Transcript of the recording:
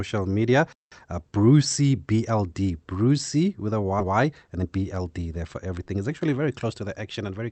social media, uh, Brucey BLD. Brucey with a Y, Y, and then BLD there for everything. He's actually very close to the action and very